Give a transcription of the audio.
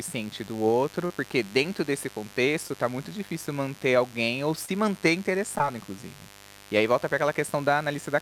suficiente do outro, porque dentro desse contexto tá muito difícil manter alguém ou se manter interessado, inclusive. E aí volta para aquela questão da analista da